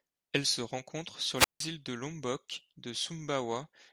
Elle se rencontre sur les îles de Lombok, de Sumbawa